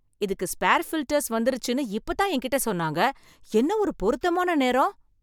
இதுக்கு spare filters வந்துருச்சுன்னு இப்ப தான் என்கிட்ட சொன்னாங்க. என்ன ஒரு பொருத்தமான நேரம்!